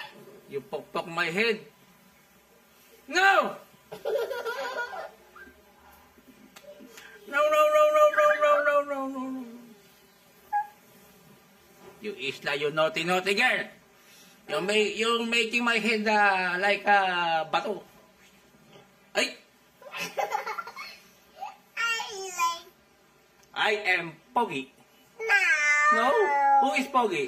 You poke, poke my head. No! No, no, no, no, no, no, no, no, no, no. You isla, you naughty, naughty girl. You may, you're making my head uh, like a bato. Ay! I like... I am Poggy. No. No? Who is Poggy?